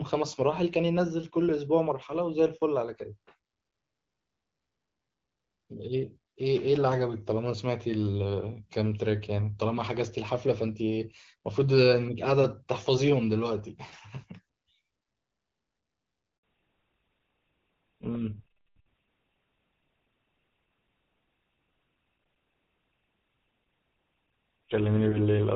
خمس مراحل كان ينزل كل اسبوع مرحلة وزي الفل على كده ايه ايه ايه اللي عجبك طالما سمعتي الكام تراك يعني طالما حجزتي الحفلة فانت المفروض انك قاعدة تحفظيهم دلوقتي امم كلميني بالليل